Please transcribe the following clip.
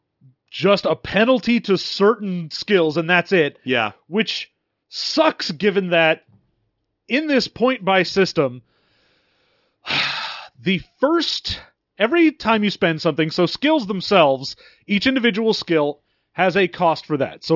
just a penalty to certain skills and that's it. Yeah. Which sucks given that in this point by system the first every time you spend something, so skills themselves, each individual skill has a cost for that. So